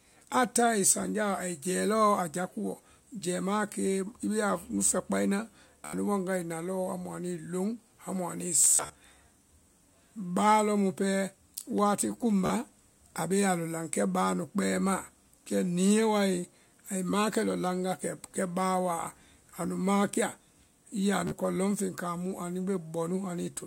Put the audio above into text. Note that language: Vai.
a tae sanjáa lɔ ai jɛɛ lɔɔ a ja kuɔ, jɛemaã a kee i be anu fɛkpae na, anu wanga i na lɔɔ anui̍ loŋ amu anuĩ sa, báa lɔ mu pɛɛ wati kuŋmbá a bee alɔ laŋ kɛ báa nu kpɛɛ maã, kɛ niɛ wae ai maãkɛ lɔ laŋ wa kɛ kɛ báawaa i ya nu kɔ lɔŋ feŋ kaŋ mu anu bee bɔ nu anuĩ to